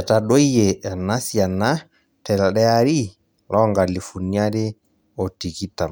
Etadoyie ena siana telde ari loonkalifuni are otikitam.